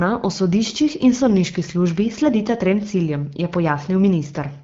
o sodiščih in sodniški službi sledita trem ciljem, je pojasnil minister.